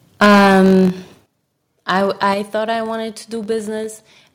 Um, I, I thought I wanted to do business,